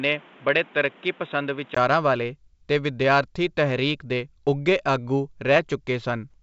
ਤਿੰਨੇ ਬੜੇ ਤਰੱਕੀ-ਪਸੰਦ ਵਿਚਾਰਾਂ ਵਾਲੇ ਤੇ ਵਿਦਿਆਰਥੀ-ਤਹਿਰੀਕ ਦੇ ਉੱਘੇ ਆਗੂ ਰਹਿ ਚੁਕੇ ਸਨ.